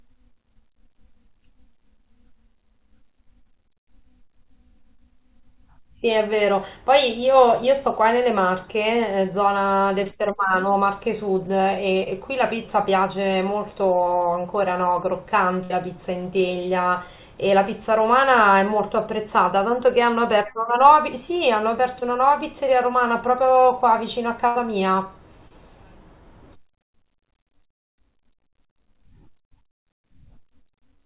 Sì, è vero. Poi io, io sto qua nelle Marche, eh, zona del Fermano, Marche Sud, e qui la pizza piace molto ancora, no? Croccante, la pizza in teglia e la pizza romana è molto apprezzata, tanto che hanno aperto una nuova, pi- sì, hanno aperto una nuova pizzeria romana proprio qua vicino a casa mia.